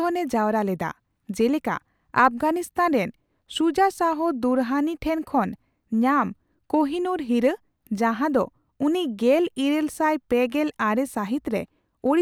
ᱫᱷᱚᱱᱮ ᱡᱟᱣᱨᱟ ᱞᱮᱫᱟ, ᱡᱮᱞᱮᱠᱟ ᱟᱯᱷᱜᱟᱱᱤᱥᱛᱟᱱ ᱨᱮᱱ ᱥᱩᱡᱟ ᱥᱟᱦᱚ ᱫᱩᱨᱨᱟᱱᱤ ᱴᱷᱮᱱ ᱠᱷᱚᱱ ᱧᱟᱢ ᱠᱳᱦᱼᱤᱼᱱᱩᱨ ᱦᱤᱨᱟᱹ, ᱡᱟᱦᱟᱸ ᱫᱚ ᱩᱱᱤ ᱜᱮᱞ ᱤᱨᱟᱹᱞ ᱥᱟᱭ ᱯᱮᱜᱮᱞ ᱟᱨᱮ ᱥᱟᱹᱦᱤᱛ ᱨᱮ